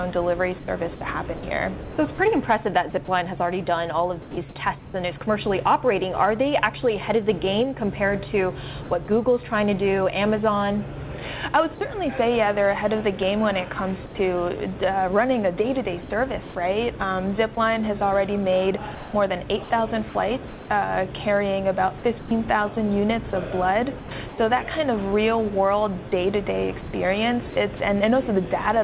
delivery service to happen here. So it's pretty impressive that Zipline has already done all of these tests and is commercially operating. Are they actually ahead of the game compared to what Google's trying to do, Amazon? I would certainly say, yeah, they're ahead of the game when it comes to uh, running a day to day service, right? Um, Zipline has already made more than 8,000 flights, uh, carrying about 15,000 units of blood. So that kind of real world day to day experience, it's, and, and also the data